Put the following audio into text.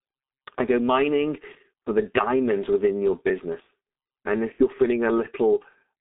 I go mining for the diamonds within your business. And if you're feeling a little